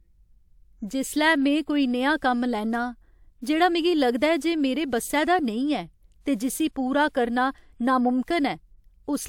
जिसलै में कोई नेहा कम्म लैन्नां जेह्ड़ा मिगी लगदा ऐ जे मेरे बस्सै दा नेईं ऐ ते जिस्सी पूरा करना नामुमकन ऐ उसलै